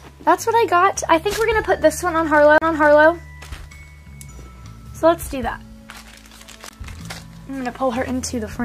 that's what I got. I think we're gonna put this one on Harlow. So let's do that. I'm gonna pull her into the